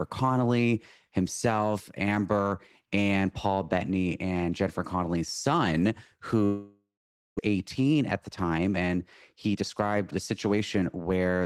Connelly, himself, Amber, and Paul Bettany and Jennifer Connelly's son, who 18 at the time. And he described the situation where